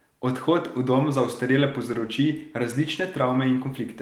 Odhod v dom za ostarele povzroči različne travme in konflikte.